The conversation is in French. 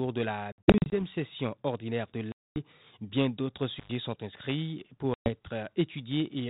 de la deuxième session ordinaire de l'année. Bien d'autres sujets sont inscrits pour être étudiés et